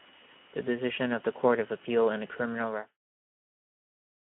the decision of The Court of appeal in A criminal reference is final